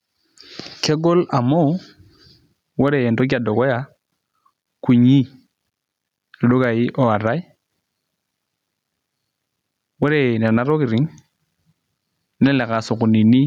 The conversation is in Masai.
Kegol amu ore entoki edukuya kunyi ildukayi ootai, ore nena tokitin nelelek aa sokonini